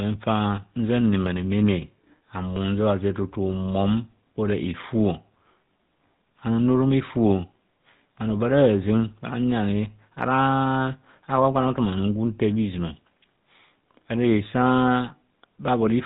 fa nza nemanemene oza bhunzebhazeb tutu mum ora efuo. Anum nra orom efu o, bhano babhaara hazen anyeng ani ara gwagwaneo thumanum gwa unthaabha izuma, oyina reje sa bhabhọ